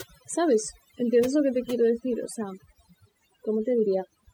¿sabes? ¿Entiendes lo que te quiero decir? O sea, ¿cómo te diría?